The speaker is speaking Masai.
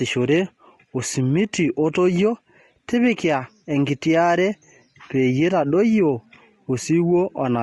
aasishore osimiti otoiyo, tipika enkiti aare peyie eitadoiyo osiwu